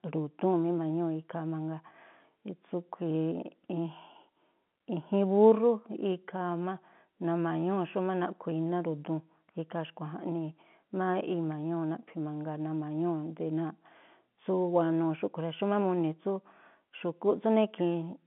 ru̱dúu̱n má ima̱ñúu̱ ikhaa mangaa. I tsúꞌkhui̱ i̱jín búrrú, ikhaa má nama̱ñúu̱ xúmá naꞌkhu̱ iná ru̱dúu̱n ikha xkui̱ jaꞌnii má ima̱ñúu̱ naꞌphi̱ mangaa, nama̱ñúu̱ de náa̱ tsú wanuu xúꞌkhui̱ rá. Xúmá muni̱ tsú xu̱kúꞌ tsú nekhi̱in,